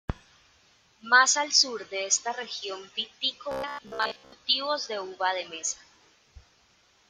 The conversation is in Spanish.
Más al sur de esta región vitícola no hay cultivos de uva de mesa.